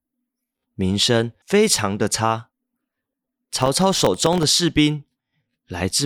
名声非常的差。曹操手中的士兵来自